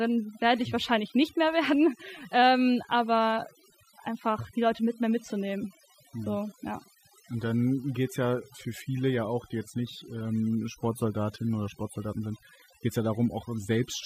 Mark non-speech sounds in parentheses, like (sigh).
werde ich (laughs) wahrscheinlich nicht mehr werden, (laughs) ähm, aber einfach die Leute mit mehr mitzunehmen. Mhm. So, ja. Und dann geht es ja für viele ja auch, die jetzt nicht ähm, Sportsoldatinnen oder Sportsoldaten sind, geht's ja darum, auch selbst